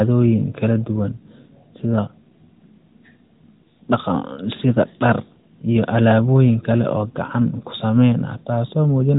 badeecadooyin kala duwan sida, dhar, iyo alaabooyin kale oo gacan ku samee ah, taasoo muujinaysa